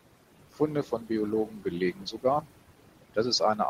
Funde von Biologen belegen sogar, dass es eine